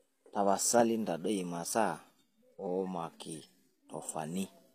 tapasali ntadoi imasaa oomaikitofoni